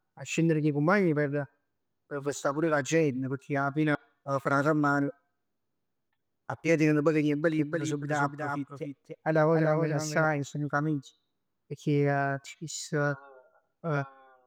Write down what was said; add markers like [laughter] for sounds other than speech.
[hesitation] 'a scenner cu 'e cumpagn per per sta pur cu 'a gent, pecchè alla fine tenenn 'a casa al mare, appena tien nu poc 'e tiemp libero subito t' liberi. N'ata cosa ca m' piace assaje è 'a sta in famiglia, pecchè [hesitation] spiss [hesitation]